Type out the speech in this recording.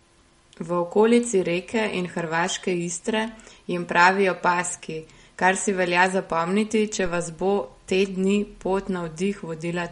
V okolici Reke in hrvaške Istre jim pravijo paski, kar si velja zapomniti, če vas bo te dni pot na oddih vodila